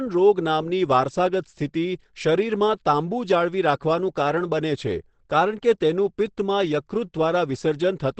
રોગ નામની વારસાગત સ્થિતિ શરીરમાં તાંબુ જાળવી રાખવાનું કારણ બને છે, કારણ કે તેનું પિત્તમાં યકૃત દ્વારા વિસર્જન થતું